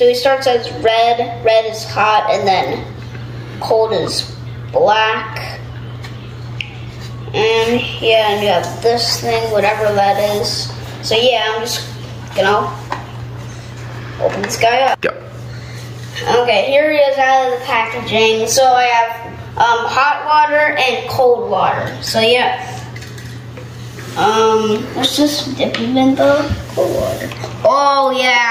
he starts as red, red is hot, and then cold is black yeah, and you have this thing, whatever that is. So yeah, I'm just, you know, open this guy up. Yep. Okay, here he is out of the packaging. So I have um, hot water and cold water. So yeah. Um, let's just dip him in the cold water. Oh yeah,